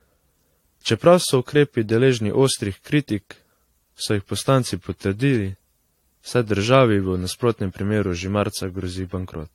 Čeprav so ukrepi deležni ostrih kritik, so jih poslanci potrdili, saj državi v nasprotnem primeru že marca grozi bankrot.